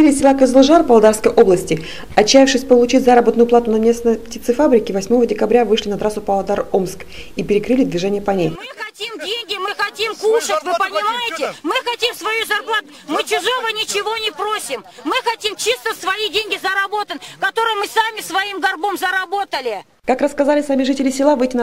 села Козлыжар Павлодарской области, отчаявшись получить заработную плату на местной птицефабрике, 8 декабря вышли на трассу Павлодар-Омск и перекрыли движение по ней. Мы хотим деньги, мы хотим кушать, вы понимаете? Мы хотим свою зарплату, мы чужого ничего не просим. Мы хотим чисто свои деньги заработан, которые мы сами свои работали. Как рассказали сами жители села, выйти на